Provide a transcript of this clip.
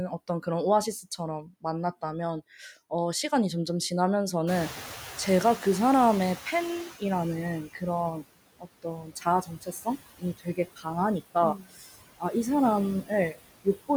어떤 그런 오아시스처럼 만났다면, 어, 시간이 점점 지나면서는 제가 그 사람의 팬이라는 그런 어떤 자아 정체성이 되게 강하니까, 음. 아, 이 사람을 욕보이지